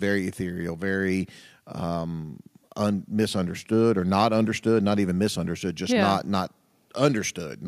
very ethereal, very um, un- misunderstood or not understood, not even misunderstood, just yeah. not not understood, not